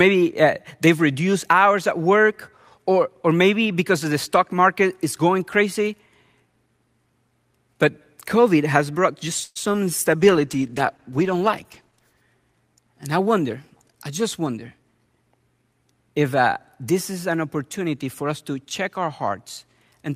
maybe uh, they've reduced hours at work, or, or maybe because the stock market is going crazy, COVID has brought just some instability that we don't like. And I wonder, I just wonder, if uh, this is an opportunity for us to check our hearts and